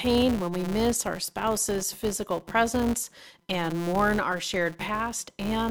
pain when we miss our spouse's physical presence and mourn our shared past and